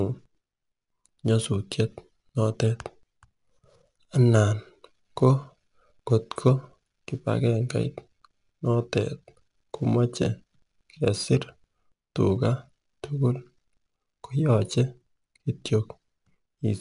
nyosutyet notet anan kotko kipagengeit notet komoche kesie tugaa tukul koyoche kityok